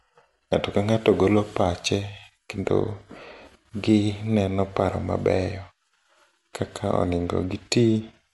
ng'ato kang'ato golo pache, kendo gineno paro mabeyo kaka onego giti